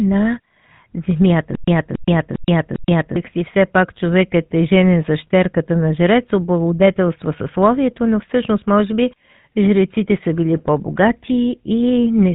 на земята си все пак човекът е женен за щерката на жрец, облагодетелства съсловието, но всъщност може би жреците са били по-богати и не